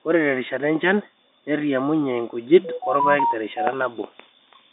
ore terishata enchan neirriamunye inkujit orpaek terrishata nabo